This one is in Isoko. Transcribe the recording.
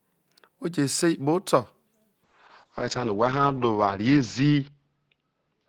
whe je̱ sei kpoto oje ta mo wha hai ru oware ezi